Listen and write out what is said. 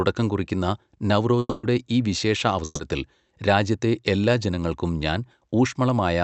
തുടക്കം കുറിയ്ക്കുന്ന നവ്റോസിയുടെ ഈ വിശേഷ അവസരത്തിൽ രാജ്യത്തെ എല്ലാ ജനങ്ങൾക്കും ഞാൻ ഊഷ്മളമായ